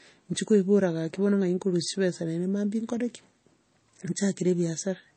nchi koibira gaki bono ng'ai nkorusia chibesa naende maambia nkore ki? Nchakere ebiasara,